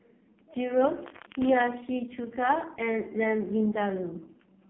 Gyros Hiyashi Chuka and Lamb Vindaloo